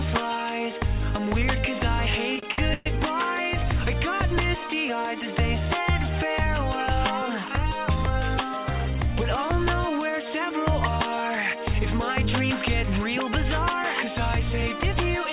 fireflies I'm I hate goodbyes I got misty eyes as they say safety.